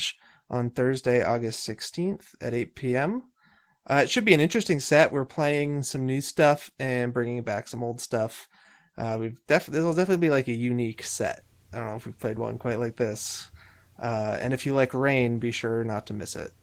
on Thursday, August sixteenth at eight p.m. Uh, it should be an interesting set. We're playing some new stuff and bringing back some old stuff. Uh, we've definitely it'll definitely be like a unique set. I don't know if we've played one quite like this. Uh, and if you like rain, be sure not to miss it